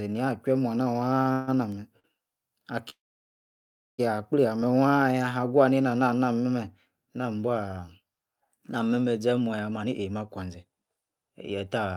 nia- chwuemor ah- nah wuah nah meh. akia gbleina meh wah ahia hagwa neina- nah nah meh, nabua. nah meh- meh ize muor- yah. mah ni eimah-kwinze. ettah-